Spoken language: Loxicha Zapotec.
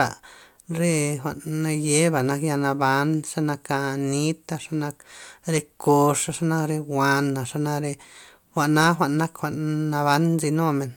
re jwa'n naye'ba yanaban xanak nit xanak re koxa xenak re wana xenak re jwa'na jwa'n naban nzynun men,